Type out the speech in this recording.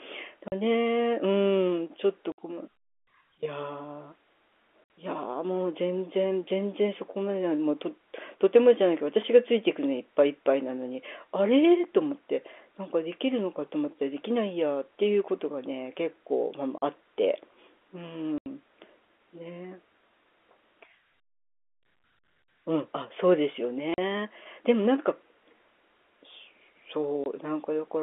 だね、うん、ちょっと困る。いやー、いやーもう全然、全然そこまでない、もうと、とてもじゃないけど、私がついていくのにいっぱいいっぱいなのに、あれーと思って、なんかできるのかと思ったらできないやーっていうことがね、結構、まあ、まああって、うん、ねうん、あ、そうですよね。でもなんか、そう、なんかだか